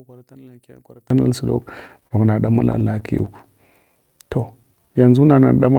koral funal anken koral tanal ansudok. Vaghna ɗamala la kiyuk. To yanʒu nana damala